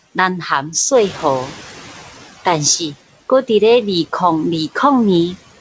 南韩对话，但是。Democratic People's